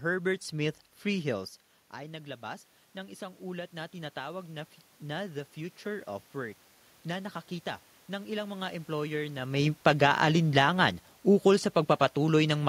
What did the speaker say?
Herbert Smith Freehills ay naglabas ng isang ulat na tinatawag na, na The Future of Work na nakakita ng ilang mga employer na may pag-aalinlangan ukol sa pagpapatuloy ng